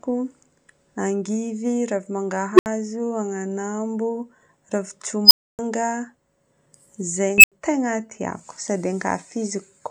angivy, ravi-mangahazo, agnanambo, ravin-tsomanga. Izay tegna tiako sady ankafiziko